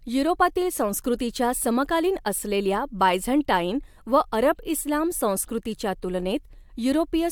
युरोपातील संस्कृतीच्या समकालीन असलेल्या बायझन्टाईन व अरबइस्लाम संस्कृतीच्या तुलनेत युरोपीय